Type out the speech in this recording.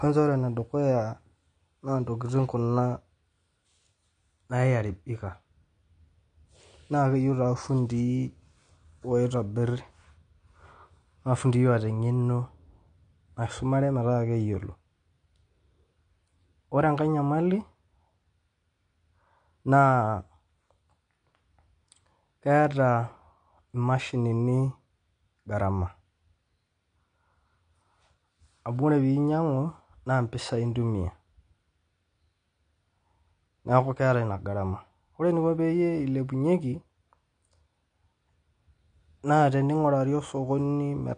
kwansa ore ne dukuya naa ntokitin kunaa niyaribika, naa keyeu taa lfundii oitabirr naa lfundii oota engeno naisumare metaa keyiolo, orr enkae inyamali naa keata imashinini gharama amu ore piinyang'u naa mpisai intumiya, naaku keeta ina gharama, ore eninko peyie eilepunyeki naa teneingurari osokoni